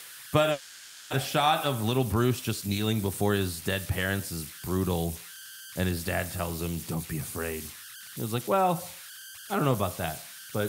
But the shot of little Bruce just kneeling before his dead parents is brutal. And his dad tells him, Don't be afraid. It was like, Well, I don't know about that. But,